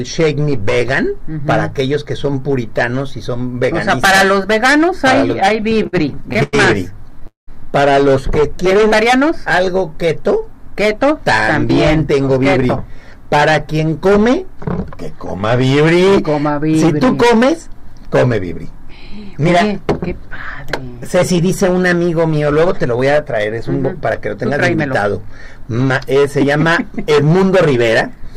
Shake Me Vegan para aquellos que son puritanos y son veganos. O sea, para los veganos hay, hay Vibri. ¿Qué más? Para los que quieren marianos algo keto, keto también, tengo vibri. Para quien come, que coma vibri. Si tú comes, come vibri. Mira, qué padre. Ceci dice un amigo mío, luego te lo voy a traer, es un para que lo tengas invitado. Eh, se llama Edmundo Rivera